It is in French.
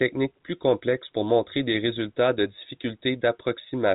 techniques plus complexes pour montrer des résultats de difficulté d'approximation.